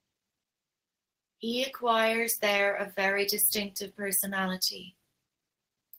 He acquires there a very distinctive personality.